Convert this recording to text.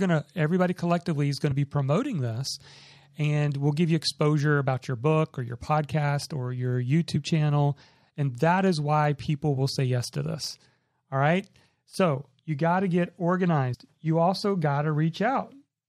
going to, everybody collectively is going be promoting this and we'll give you exposure about your book or your podcast or your YouTube channel. And that is why people will say yes to this. All right. So you got to get organized. You also got to reach out.